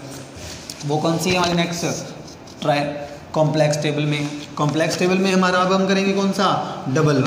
वो कौन सी है हमारी नेक्स्ट ट्राई कॉम्प्लेक्स टेबल में कॉम्प्लेक्स टेबल में हमारा अब हम करेंगे कौन सा डबल